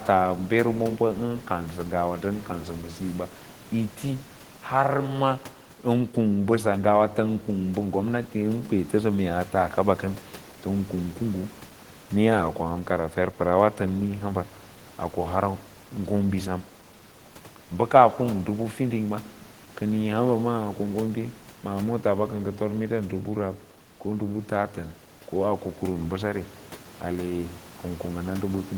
ngaa berono ba an kansa ngawa ndan kausawa ma siyo bay i tihar ma an kung basa nguwa ta kungge a tir an kwetasa mee a task an niiya ko ahankara fer para awa tan niiyahamba a koa hav gombi sam a kung dubu fiding ya ka niiya hamba a ko gombi baa mool ba ka nga fod minda dubu rab ko dubu tatsi ko a kuvu basa re ale ko ko nga na dubu